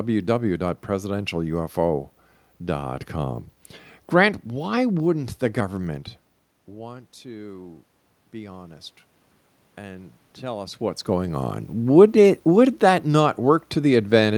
www.presidentialufo.com. Grant, why wouldn't the government want to be honest and tell us what's going on? Would it would that not work to the advantage